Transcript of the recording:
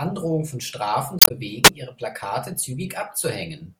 Androhung von Strafen bewegen, ihre Plakate zügig abzuhängen.